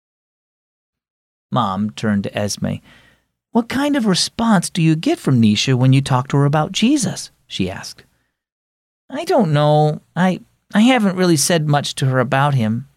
reminded her. Mom turned to Esme. What kind of response do you get from Nisha when you talk to her about Jesus? she asked. I don't know. I I haven't really said much to her about him,